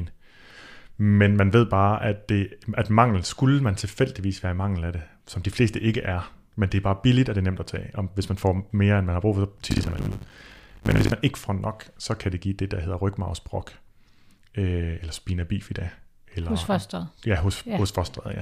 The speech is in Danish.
men man ved bare, at, det, at mangel, skulle man tilfældigvis være i mangel af det, som de fleste ikke er. Men det er bare billigt, og det er nemt at tage. Og hvis man får mere, end man har brug for, så tisser man det ud. Men hvis man ikke får nok, så kan det give det, der hedder rygmavsbrok. Øh, eller spina bifida. Eller, hos fosteret. Ja, hos, ja. hos fosteret, ja.